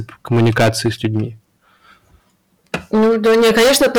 коммуникации с людьми. Ну, да, не, конечно, это на